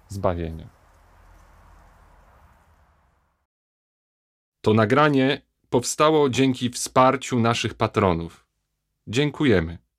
zbawienia. To nagranie powstało dzięki wsparciu naszych patronów. Dziękujemy.